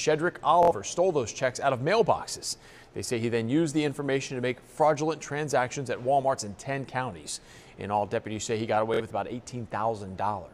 Chedrick Oliver stole those checks out of mailboxes. They say he then used the information to make fraudulent transactions at Walmarts in 10 counties. In all, deputies say he got away with about $18,000.